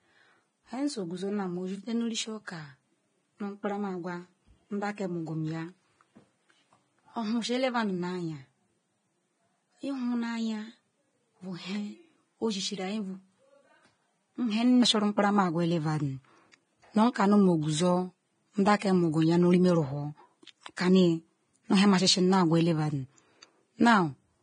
nhe sooauzo na nme-oquzo ka nu nkpara-apwa ke ndah ke muquya ohusi eleuadu nu anya ihunanya bu nhe ohesheriyi. Nhe gbarasiri nkpara-aqwa elevadu zi nka nume oquzo aqwa ke ndah ke muquve nu rumuewhor kani nu nhe masisi nu ha aqwa elevudu di Now